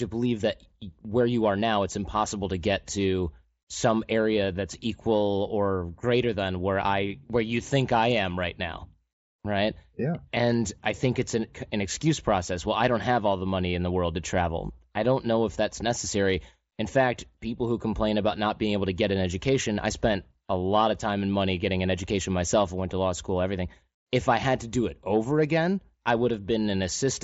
to believe that where you are now, it's impossible to get to some area that's equal or greater than where I where you think I am right now. Right? Yeah. And I think it's an an excuse process. Well, I don't have all the money in the world to travel. I don't know if that's necessary in fact, people who complain about not being able to get an education, I spent a lot of time and money getting an education myself. I went to law school, everything. If I had to do it over again, I would have been an assistant